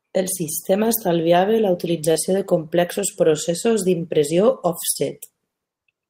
El sistema estalviava la utilització de complexos processos d'impressió òfset.